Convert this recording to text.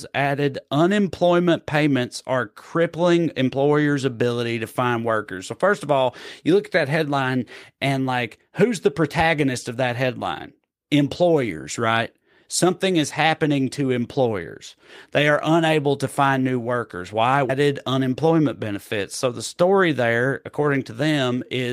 added unemployment payments are crippling employers' ability to find workers. So, first of all, you look at that headline and, like, who's the protagonist of that headline? Employers, right? something is happening to employers. They are unable to find new workers. Why? added unemployment benefits. So the story there, according to them, is